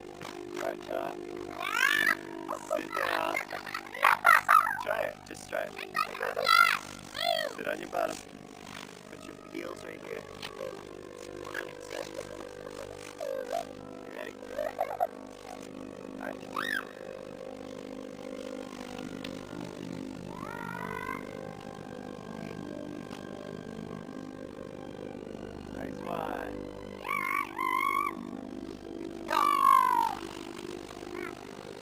Sit down. Try it. Just try it. It's like a Sit on your bottom. Put your heels right here. One You ready? All right. Nice one.